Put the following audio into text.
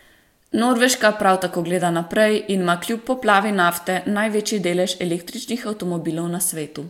Norveška prav tako gleda naprej in ima kljub poplavi nafte največji delež električnih avtomobilov na svetu.